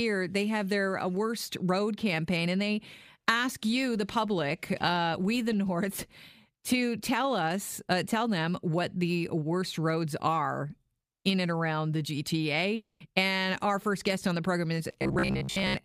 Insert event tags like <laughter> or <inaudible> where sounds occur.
year they have their uh, worst road campaign, and they ask you, the public, uh, we the <laughs> North, to tell us, uh, tell them what the worst roads are in and around the GTA. And our first guest on the program is Raymond Chan,